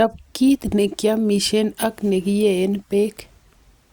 Chop kit nekiomisien ak nekiyeen beek.